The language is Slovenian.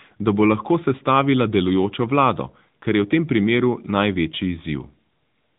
da bo lahko sestavila delujočo vlado, kar je v tem primeru največji izziv.